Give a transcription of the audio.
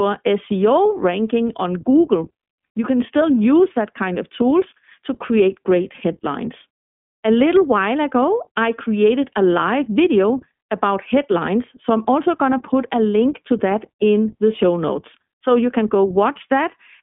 your SEO ranking on Google, you can still use that kind of tools to create great headlines. A little while ago, I created a live video about headlines, so I'm also going to put a link to that in the show notes. So you can go watch that